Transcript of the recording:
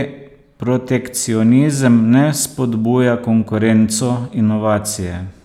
protekcionizem ne spodbuja konkurenco, inovacije...